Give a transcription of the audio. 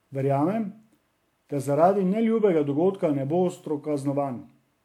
Verjamem, da zaradi neljubega dogodka ne bo ostro kaznovan.